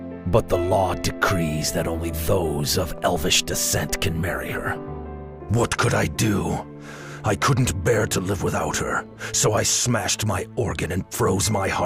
But the law decrees that only those of elvish descent can marry her. What could I do? I couldn't bear to live without her, so I smashed my organ and froze my